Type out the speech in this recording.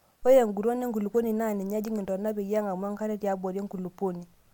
Ore enguton enkulukuoni naa ninye ejing' ntonaa peyie eng'amu enkare tiabori enkulupuoni.